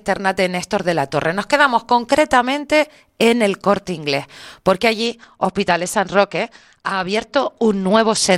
externas de Néstor de la Torre. Nos quedamos concretamente en el corte inglés, porque allí Hospitales San Roque ha abierto un nuevo